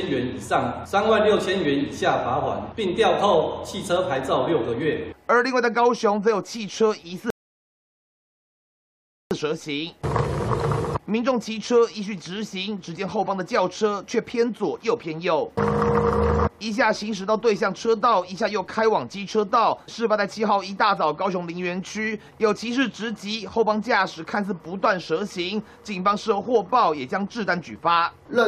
元以上三万六千元以下罚款，并吊扣汽车牌照六个月。而另外在高雄，则有汽车疑似蛇行，民众骑车依序直行，只见后方的轿车却偏左，又偏右。一下行驶到对向车道，一下又开往机车道。事发在七号一大早，高雄林园区有骑士直击后方驾驶，看似不断蛇行。警方事后获报，也将制单举发，任